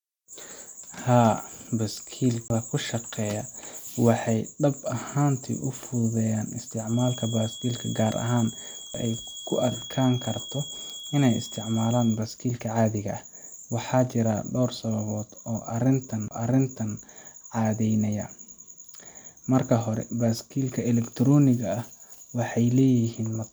Haa, baaskiilada ku shaqeeya waxay dhab ahaantii fududeeyaan isticmaalka baaskiilka, gaar ahaan ay ku adkaan karto in ay isticmaalaan baaskiil caadi ah. Waxaa jira dhowr sababood oo arrintan caddeynaya. Marka hore, baaskiilada elektarooniga ah waxay leeyihiin